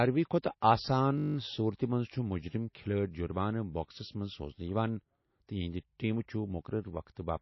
ساروِی کھۄتہٕ آسان صورتہِ منٛز چھُ مُجرِم کھلٲڑۍ جُرمانہٕ باکسَس منٛز سوزنہٕ یِوان تہٕ یِہنٛدِ ٹیمہِ چھُ مُقرر وقتہٕ